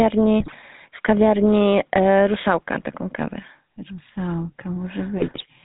kawiarni, w kawiarni yy, rusałka taką kawę. Rusałka, może być.